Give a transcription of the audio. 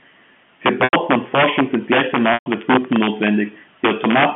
Für Bauten und Forschung sind gleichermaßen Ressourcen notwendig, die automatisch